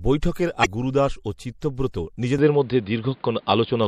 বৈঠকের গুরুদাস ও চিত্তব্রত নিজেদের মধ্যে দীর্ঘক্ষণ আলোচনাও